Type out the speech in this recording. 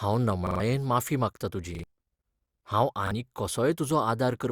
हांव नमळायेन माफी मागता तुजी! हांव आनीक कसोय तुजो आदार